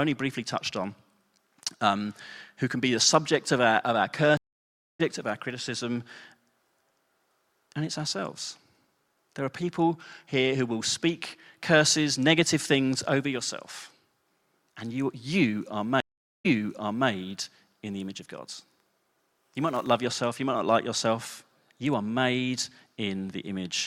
only briefly touched on. Um, who can be the subject of our, of our cursing, subject of our criticism, and it's ourselves. There are people here who will speak curses, negative things over yourself. And you, you are made in the image of God. You might not love yourself, you might not like yourself. You are made in the image